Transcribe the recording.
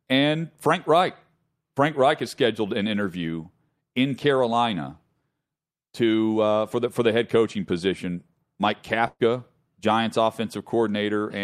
And Frank Reich. Frank Reich is scheduled an interview in Carolina to uh, for the for the head coaching position. Mike Kafka, Giants offensive coordinator,